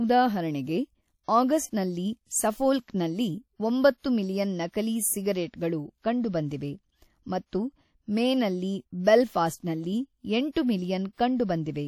ಉದಾಹರಣೆಗೆ, ಆಗಸ್ಟ್‌ನಲ್ಲಿ ಸಫೊಲ್ಕ್‌ನಲ್ಲಿ ಒಂಬತ್ತು ಮಿಲಿಯನ್ ನಕಲಿ ಸಿಗರೇಟ್‌ಗಳು ಕಂಡುಬಂದಿವೆ ಮತ್ತು ಮೇನಲ್ಲಿ ಬೆಲ್‌ಫಾಸ್ಟ್‌ನಲ್ಲಿ ಎಂಟು ಮಿಲಿಯನ್ ಕಂಡುಬಂದಿವೆ.